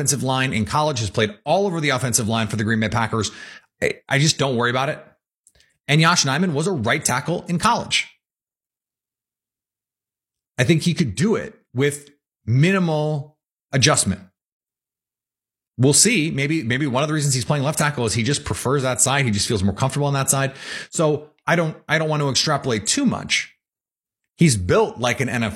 offensive line in college, has played all over the offensive line for the Green Bay Packers. I, I just don't worry about it. And Yosh Nijman was a right tackle in college. I think he could do it with minimal adjustment we'll see. Maybe maybe one of the reasons he's playing left tackle is he just prefers that side. He just feels more comfortable on that side. So I don't I don't want to extrapolate too much. He's built like an NFL